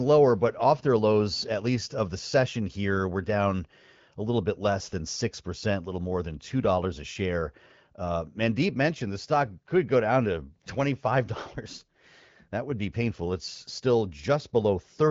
lower, but off their lows, at least of the session here, we're down a little bit less than 6%, a little more than $2 a share. Uh, Mandeep mentioned the stock could go down to $25. That would be painful. It's still just below